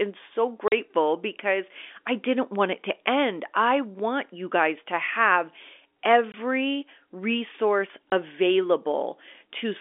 and so grateful because I didn't want it to end. I want you guys to have every resource available to